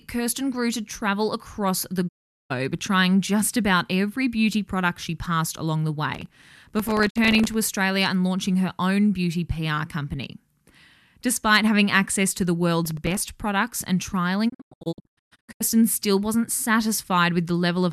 Kirsten grew to travel across the globe, trying just about every beauty product she passed along the way, before returning to Australia and launching her own beauty PR company. Despite having access to the world's best products and trialing them all, Kirsten still wasn't satisfied with the level of